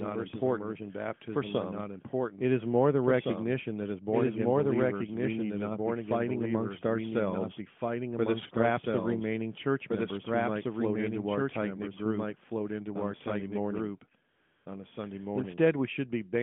versus immersion baptism are not important for some. It is more the recognition that as born again believers, we need not be fighting amongst ourselves for the scraps of remaining church members who might float into our tight knit group on a Sunday morning. Instead, we should be